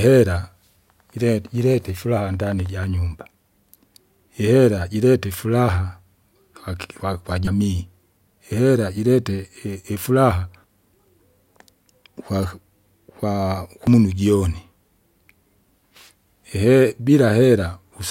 ihera ilet- ileta ifuraha ndani janyumba, ihera jireta ifuraha, kakiki kwa- kwajamii, ihera jireta i- ifuraha, kwik- kwaakumunu jone, ihe bila hera